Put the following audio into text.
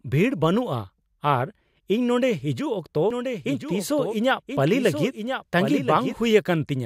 ᱵᱷᱤᱲ ᱵᱟᱹᱱᱩᱜᱼᱟ ᱟᱨ ᱤᱧ ᱱᱚᱸᱰᱮ ᱦᱤᱡᱩᱜ ᱚᱠᱛᱚ ᱤᱧ ᱛᱤᱥ ᱦᱚᱸ ᱤᱧᱟᱜ ᱯᱟᱞᱤ ᱞᱟᱹᱜᱤᱫ ᱛᱟᱹᱜᱤᱭ ᱵᱟᱝ ᱦᱩᱭ ᱟᱠᱟᱱ ᱛᱤᱧᱟ